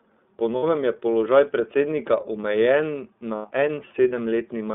Po novem je položaj predsednika omejen na en sedemletni